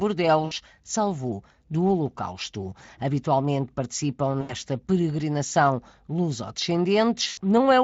Bordelos, salvou do Holocausto. Habitualmente participam nesta peregrinação luso-descendentes. Não é